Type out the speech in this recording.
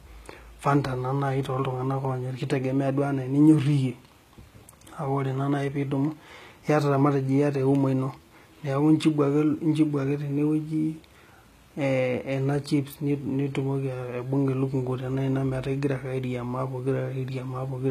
fanta naa naa nai too tunganak onyorr kitegemea duo ena ninyor iyie paa ore naa nai piidimu iyata matejo euma ino neeku injibu ake ena chips nitumoki aibunga elukunku tena aina metaa igira ake airiamaa pokira